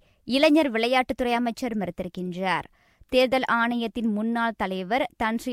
இளைஞர் விளையாட்டுத்துறை அமைச்சர் மறுத்திருக்கின்றார் தேர்தல் ஆணையத்தின் முன்னாள் தலைவர் தன்ஸ்ரீ